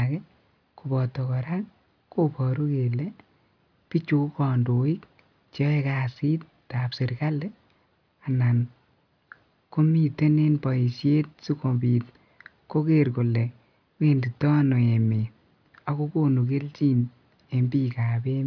ii koboto koraa koboru kele bichu ko kondoik cheoe kasitab sirkali anan komiten en boishet sikobit koker kole wendindo ono emet ak kokonu keljin en bikab